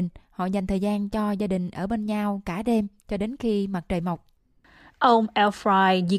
họ dành thời gian cho gia đình ở bên nhau cả đêm cho đến khi mặt trời mọc Ông Elfry di